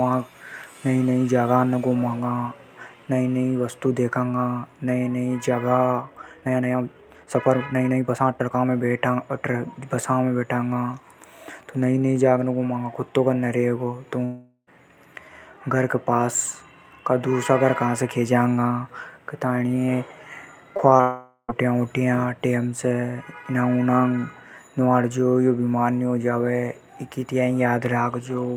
नई नई जगह जांगा तो उई कसा ले जा सका। तो घर के पास वाला से केर जांगा। इको ध्यान राखजो, रोटी खिला जो, नह लाजो।